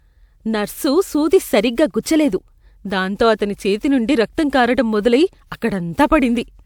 Nurse సూది సరిగ్గా గుచ్చలేదు, దాంతో అతని చేతి నుండి రక్తం కారటం మొదలై అక్కడంతా పడింది.